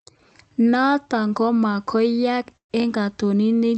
Noto ko magoi yaak eng katononchinet